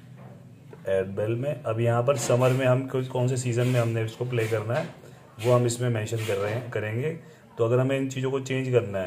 add bell में अब यहाँ पर समर में हम कौन से सीज़न में हमने इसको प्ले करना है वो हम इसमें मेंशन कर रहे हैं करेंगे तो अगर हमें इन चीज़ों को चेंज करना है